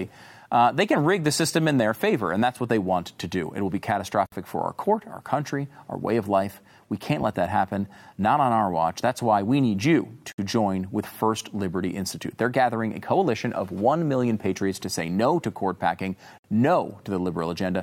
uh, they can rig the system in their favor, and that's what they want to do. It will be catastrophic for our court, our country, our way of life. We can't let that happen, not on our watch. That's why we need you to join with First Liberty Institute. They're gathering a coalition of 1 million patriots to say no to court packing, no to the liberal agenda,